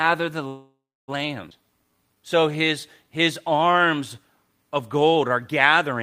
gather the lambs. So his, his arms of gold are gathering